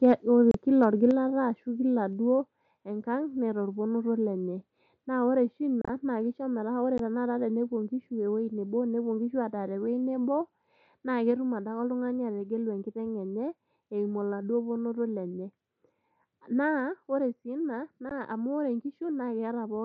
naa kila orgilata ashu kila duoo enkang neeta orponoto lenye. Naa ore oshi ina kisho metaa ore tenakata tenepuo inkishu ewuei nebo, nepuo inkishu adaa tewuei nebo , naa ketum adake oltungani ategelu enkiteng enye eimu oladuoo ponoto lenye. Naa ore sii ina amu ore inkishu naa keeta pookin